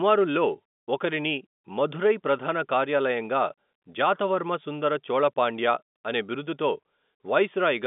కుమారుల్లో ఒకరిని మధురై ప్రధాన కార్యాలయంగా జాతవర్మ సుందర చోళ పాండ్య అనే బిరుదుతో వైస్రాయ్గా